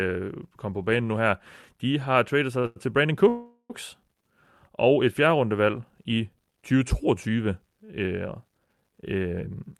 øh, kom på banen nu her. De har tradet sig til Brandon Cooks og et fjerde rundevalg i 2022. Øh, øh,